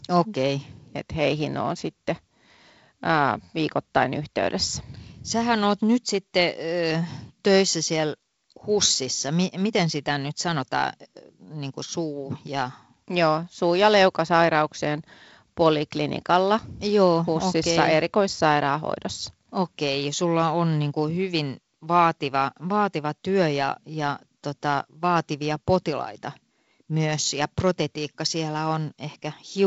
Okei. Okay. Että heihin on sitten ää, viikoittain yhteydessä. Sähän oot nyt sitten ö, töissä siellä HUSissa. M- miten sitä nyt sanotaan, niin kuin suu ja Joo, suu- ja leukasairauksien poliklinikalla Joo, HUSissa okay. erikoissairaanhoidossa. Okei, okay, sulla on niin kuin hyvin vaativa, vaativa työ ja, ja tota, vaativia potilaita myös. Ja protetiikka siellä on ehkä